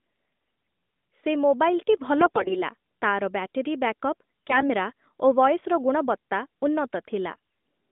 ସେ ମୋବାଇଲ୍‌ଟି ଭଲ ପଡ଼ିଲା, ତା'ର ବ୍ୟାଟେରୀ ବ୍ୟାକ୍‌ଅପ୍, କ୍ୟାମେରା ଓ ଭଏସ୍‌ର ଗୁଣବତ୍ତା ଉନ୍ନତ ଥିଲା ।